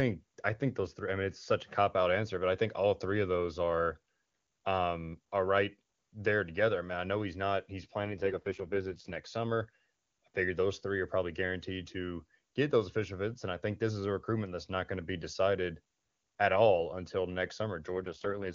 think I think those three. I mean, it's such a cop out answer, but I think all three of those are, um, are right there together. Man, I know he's not. He's planning to take official visits next summer. I figured those three are probably guaranteed to get those official visits, and I think this is a recruitment that's not going to be decided at all until next summer. Georgia certainly is